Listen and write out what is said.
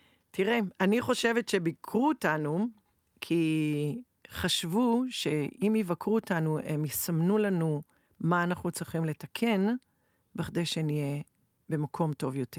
תראה, אני חושבת שביקרו אותנו, כי חשבו שאם יבקרו אותנו, הם יסמנו לנו מה אנחנו צריכים לתקן, בכדי שנהיה במקום טוב יותר.